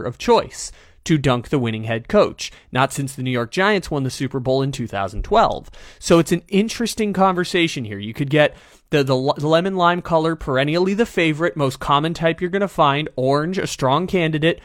of choice to dunk the winning head coach, not since the New York Giants won the Super Bowl in 2012. So it's an interesting conversation here. You could get the, the lemon lime color, perennially the favorite, most common type you're going to find, orange, a strong candidate.